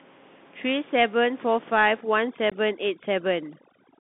three seven four five one seven eight seven